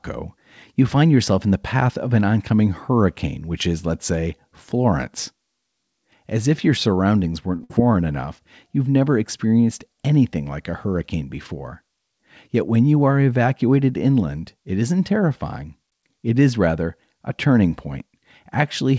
you find yourself in the path of an oncoming hurricane, which is, let's say, Florence. As if your surroundings weren't foreign enough, you've never experienced anything like a hurricane before. Yet when you are evacuated inland, it isn't terrifying. It is rather a turning point, actually